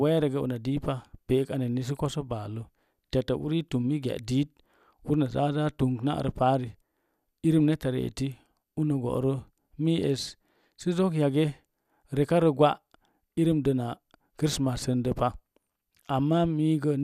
wee regə ona diipa pe'ek ana eni sə koso ballə teta uri tum i ge’ diit ur na zaa zaa tumɓ na'rə paari irin hettarieti uno go'rə mii es sə zok yage rekarə gwa’ irin dəna kristmassəndə pa amma mii